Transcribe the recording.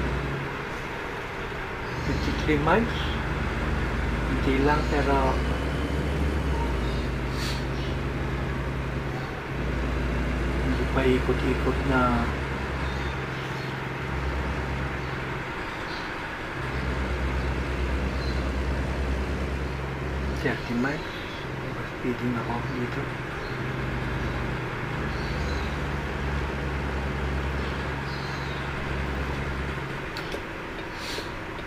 Fifty three miles, hindi lang pero paikot-ikot na Thirty miles. Speeding ako dito.